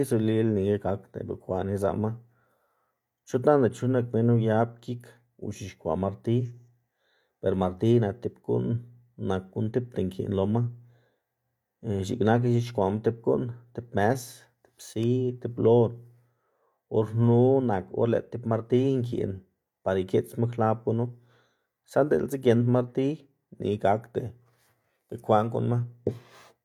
zolila nika gakda bekwaꞌn izaꞌma. Chut nanda chu nak minn uyab gik ux̱ixkwaꞌ martiy ber martiy nak tib guꞌn nak guꞌn tipta xkiꞌn loma, x̱iꞌk ix̱ixkwaꞌma tib guꞌn, tib mes, tib siy, tib lon, or knu nak or lëꞌ tib martiy nkiꞌn par ikiꞌtsma klab gunu, saꞌnda diꞌltsa giend martiy nika gajda bekwaꞌn guꞌnnma.